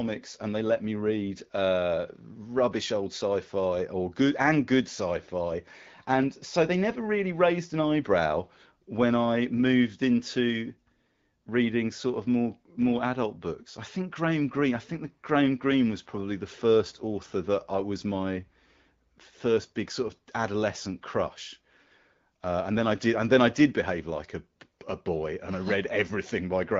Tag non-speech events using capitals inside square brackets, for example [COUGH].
comics and they let me read uh, rubbish old sci-fi or good and good sci-fi, and so they never really raised an eyebrow when I moved into reading sort of more more adult books. I think Graham Greene. I think the Graham Greene was probably the first author that I was my first big sort of adolescent crush. Uh, and then I did, and then I did behave like a, a boy, and I read [LAUGHS] everything by